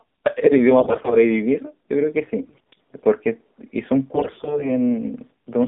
el idioma para sobrevivir, yo creo que sí. Porque hice un curso en, de un